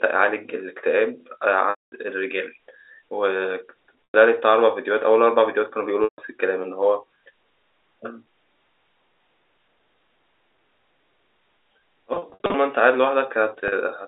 تعالج الاكتئاب آه، عند الرجال وطلع لي بتاع اربع فيديوهات اول اربع فيديوهات كانوا بيقولوا نفس الكلام ان هو اه طول ما انت قاعد لوحدك هت... هت...